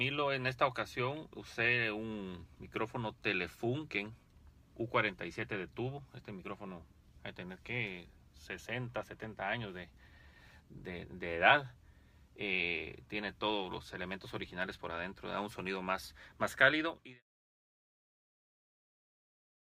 Milo en esta ocasión usé un micrófono Telefunken U47 de tubo. Este micrófono va a tener que 60, 70 años de, de, de edad. Eh, tiene todos los elementos originales por adentro, da un sonido más, más cálido. Y de ahí le vamos a enseñarles dónde,